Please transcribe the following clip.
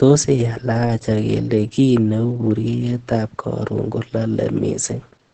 tos ei ala aja kele kii neu burgeiyet ab korun ko lole missing